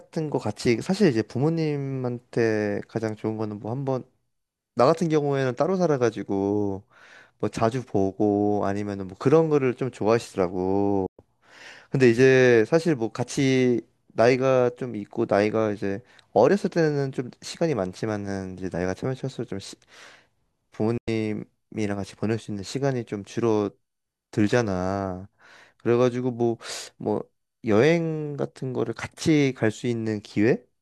같은 거 같이 사실 이제 부모님한테 가장 좋은 거는 뭐 한번 나 같은 경우에는 따로 살아가지고 뭐 자주 보고 아니면은 뭐 그런 거를 좀 좋아하시더라고. 근데 이제 사실 뭐 같이 나이가 좀 있고 나이가 이제 어렸을 때는 좀 시간이 많지만은 이제 나이가 차면 찰수록 좀 시- 부모님이랑 같이 보낼 수 있는 시간이 좀 줄어들잖아. 그래가지고 뭐 뭐 여행 같은 거를 같이 갈 수 있는 기회?